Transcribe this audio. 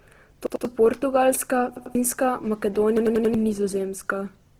To so Portugalska, Finska, Makedonija in Nizozemska.